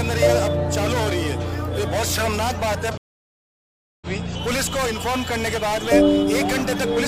अंदर ये अब चालू हो रही है तो ये बहुत शर्मनाक बात है भी पुलिस को इन्फॉर्म करने के बाद में एक घंटे तक पुलिस